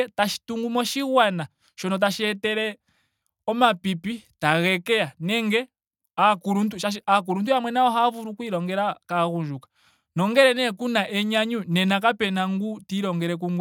tashi tungu moshigwana shono tashi etele omapipi tage keya nenge aakuluntu shaashi aakuluntu yamwe nahyo oha ya vulu oku ilongela kaagundjuka. Nongele nee kuna enyanyu nena kapuna ngu ta ilongele kungweye.